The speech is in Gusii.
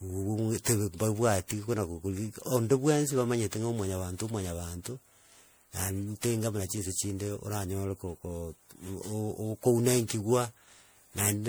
gu gu gu ng'we tebe mbabwati kona gokorigi onde bwensi bamanyete ng'a omonyabanto omonyabanto naente enga buna chinsa chinde oranyore koko o- o ookounenkiwa, naende